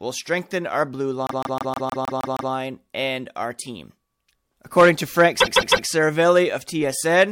will strengthen our blue line and our team. According to Frank Seravalli of TSN,